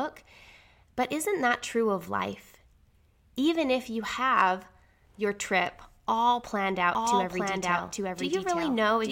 look. But isn't that true of life? Even if you have your trip all planned out to every detail, do you really know